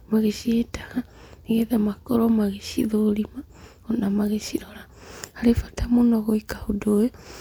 magĩciĩtaga, nĩgetha makorwo magĩcithũrima, ona magĩcirora. Harĩ bata mũno gwĩka ũndũ ũyũ,